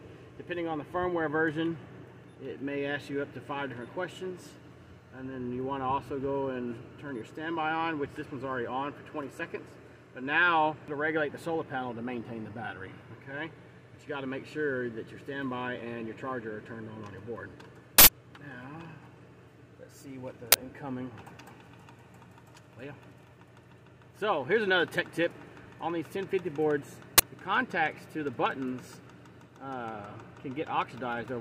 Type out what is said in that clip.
Depending on the firmware version, it may ask you up to five different questions and then you want to also go and turn your standby on which this one's already on for 20 seconds but now to regulate the solar panel to maintain the battery okay but you got to make sure that your standby and your charger are turned on on your board now let's see what the incoming well so here's another tech tip on these 1050 boards the contacts to the buttons uh, can get oxidized over